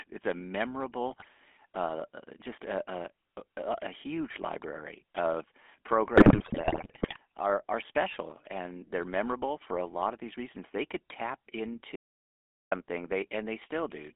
It's a memorable, uh, uh just a, a, a, huge library of programs that are are special and they're memorable for a lot of these reasons. They could tap into something they and they still do